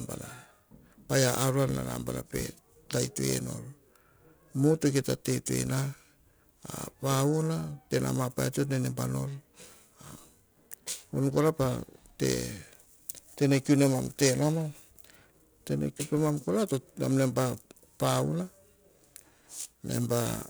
paia arom, na nabona pe ta itoi nor mu to kita te itoi na, pamuana ma paia. Ti rova to neneba nor. Voni kora pa te teni kiu, nemam tenana, tene